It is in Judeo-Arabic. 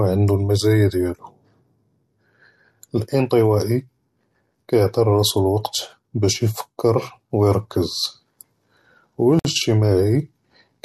עַנְדוּ אֶלְמַזַאיָּא דִּיַאלוּ, אֶלְאִנְטַוַאִי כּיַעְטִי לְרַאסוּ אֶלְוַקְת בַּאש יְפַכֵּר וִיִרַכֵּז, וְאֶלְאִגְתִצָאדִי